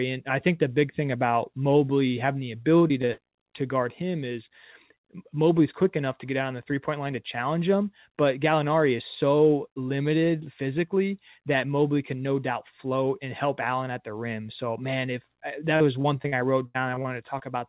and I think the big thing about Mobley having the ability to to guard him is Mobley's quick enough to get out on the three point line to challenge him, but Gallinari is so limited physically that Mobley can no doubt float and help Allen at the rim. So, man, if uh, that was one thing I wrote down, I wanted to talk about